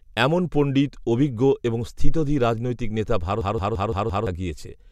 এমন পণ্ডিত, অভিজ্ঞ এবং স্থিতধী রাজনৈতিক নেতা ভারতে গিয়েছে